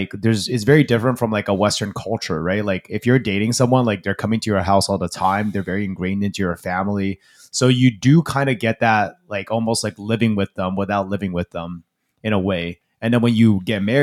there's it's very different from like a Western culture, right? Like if you're dating someone, like they're coming to your house all the time, they're very ingrained into your family. So you do kind of get that like almost like living with them without living with them in a way. And then when you get married